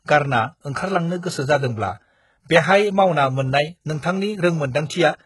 गारना ओंखारलांनो गोसो जादोंब्ला बेहाय मावना मोन्नाय नोंथांनि रोंमोनदांथिआ